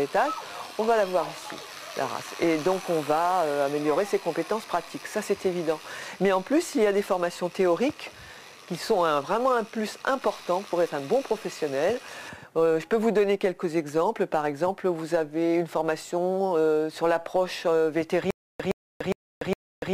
toilettage, on va la voir ici. Et donc on va euh, améliorer ses compétences pratiques, ça c'est évident. Mais en plus, il y a des formations théoriques qui sont vraiment un plus important pour être un bon professionnel. Euh, je peux vous donner quelques exemples. Par exemple, vous avez une formation euh, sur l'approche vétérinaire.